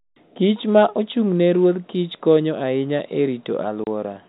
kich ma ochung' ne ruodh kich konyo ahinya e rito alwora.